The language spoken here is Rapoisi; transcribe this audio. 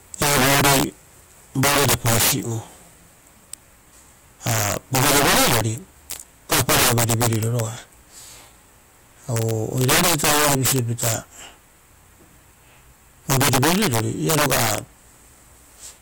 ii boorii boorii Rapoisi'uu. Ha bo beriberirori paapara'oo beriberiro roga'a. Oiraarei hita oo'ore bisio pita bo beriberirori ia roga'a